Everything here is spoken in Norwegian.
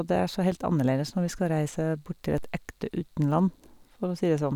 Og det er så helt annerledes når vi skal reise bort til et ekte utenland, for å si det sånn.